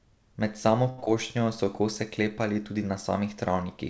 Med samo košnjo so kose klepali tudi na samih travnikih.